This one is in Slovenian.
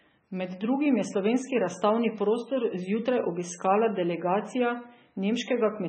Med drugim je slovenski razstavni prostor zjutraj obiskala delegacija nemškega